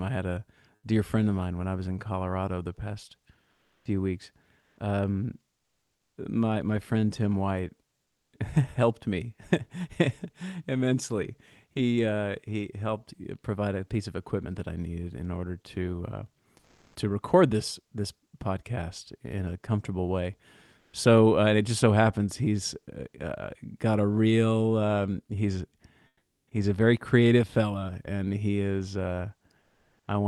I had a dear friend of mine when I was in Colorado the past few weeks. Um, my my friend Tim White helped me immensely. He uh, he helped uh, provide a piece of equipment that I needed in order to uh, to record this this podcast in a comfortable way. So uh, and it just so happens he's uh, uh, got a real um, he's he's a very creative fella and he is I want